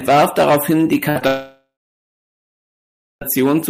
entwarf daraufhin die Zivilisationen zu